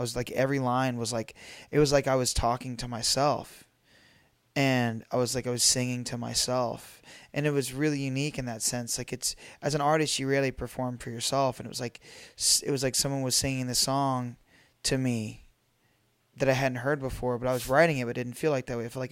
was like every line was like it was like i was talking to myself and i was like i was singing to myself and it was really unique in that sense like it's as an artist you really perform for yourself and it was like it was like someone was singing the song to me that i hadn't heard before but i was writing it but it didn't feel like that way i felt like